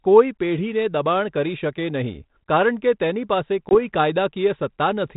કોઈ પેઢીને દબાણ કરી શકે નહીં, કારણ કે તેની પાસે કોઈ કાયદાકીય સત્તા નથી.